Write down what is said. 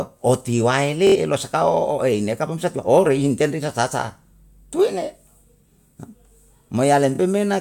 oti wae le'elo sakao ineka pung saja re intel lisa sa sa, tue ne. mo yalem pe na